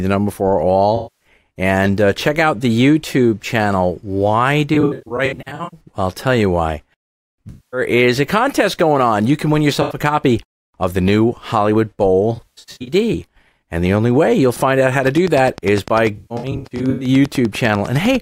the number four, all. And uh, check out the YouTube channel. Why do it right now? I'll tell you why is a contest going on. You can win yourself a copy of the new Hollywood Bowl CD. And the only way you'll find out how to do that is by going to the YouTube channel. And hey,